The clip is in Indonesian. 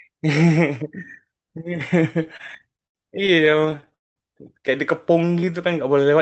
Iya, kayak dikepung gitu kan nggak boleh lewat